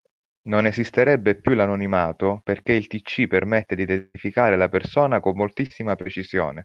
Non esisterebbe più l'anonimato perché il TC permette di identificare la persona con moltissima precisione.